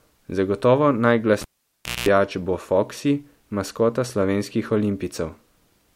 Zagotovo najglasnejši navijač bo Foksi, maskota slovenskih olimpijcev.